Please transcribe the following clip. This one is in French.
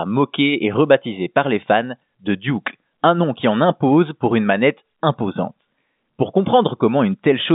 moqué et rebaptisé par les fans de Duke, un nom qui en impose pour une manette imposante. Pour comprendre comment une telle chose